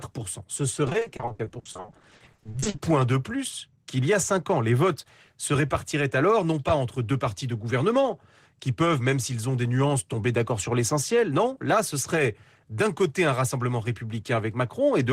Ce serait 44%, 10 points de plus qu'il y a 5 ans. Les votes se répartiraient alors non pas entre deux partis de gouvernement, qui peuvent, même s'ils ont des nuances, tomber d'accord sur l'essentiel. Non, là, ce serait d'un côté un rassemblement républicain avec Macron et de